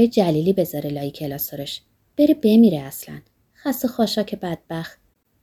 های جلیلی بذاره لای کلاسورش بره بمیره اصلا خست که بدبخت